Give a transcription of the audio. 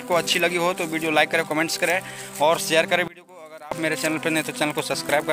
आपको अच्छी लगी हो तो वीडियो लाइक करें कमेंट्स करें और शेयर करें वीडियो को अगर आप मेरे चैनल पर नहीं तो चैनल को सब्सक्राइब कर